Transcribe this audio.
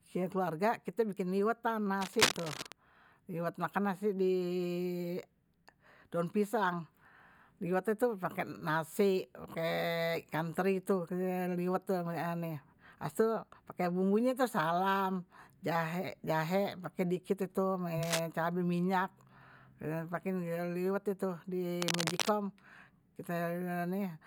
keluarga, kite bikin liwet dan nasi tu. Makan nasi di daun pisang. Liwet itu pakai nasi, ikan teri itu. Pake bumbunye tu salam, jahe pakai sedikit itu. Cabai minyak pakai liwet itu di majikom. Kite